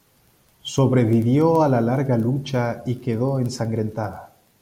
Sobrevivió a la larga lucha y quedó ensangrentada.